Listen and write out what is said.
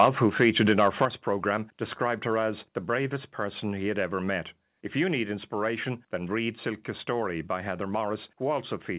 who featured in our first programme, described her as the bravest person he had ever met. If you need inspiration, then read Cilka's Story by Heather Morris, who also